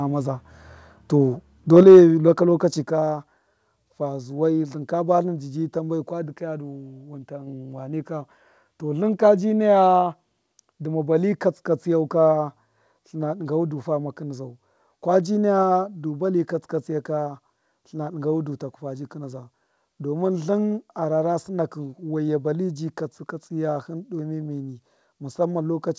ghama za to dole naka lokachi ka fa zuwai tlṫn kwa batlṫn dṫji tambai kwa dṫkaya du muta wane ka to tlṫn ka ji naya dṫma bali katsṫ katsṫ yau ka tlṫna dṫnga hu du fame kṫna zau kwaji naya du bati katsṫ katsṫya ka tlṫna dṫnga hu du taku fabii kṫna za domun tlṫn a rara sṫnakṫ waiya bali ji katsi katsṫya hṫn doo miya miye ni musamman lokachi